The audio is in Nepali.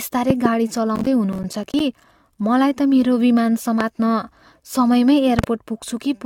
बिस्तारै गाडी चलाउँदै हुनुहुन्छ कि मलाई त मेरो विमान समात्न समयमै एयरपोर्ट पुग्छु कि